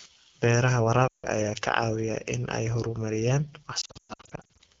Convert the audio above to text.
Beeraha waraabka ayaa ka caawiya in ay horumariyaan wax soo saarka.